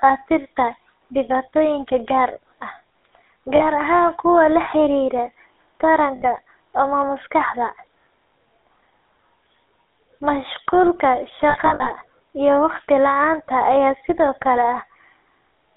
dhakhaatiirta dhibaatooyin gaar ah, gaar ahaan kuwa la xiriira taranka ama maskaxda. Mashquulka shaqada iyo waqti la’aanta ayaa sidoo kale ah